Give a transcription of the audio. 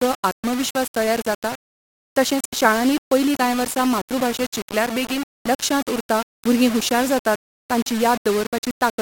आत्मविश्वास तयार जाता तशेंच शाळांनी पयलीं कांय वर्सां मातृ भाशेंत शिकल्यार बेगीन लक्षांत उरता भुरगीं हुशार जातात तांची याद दवरपाची ताकत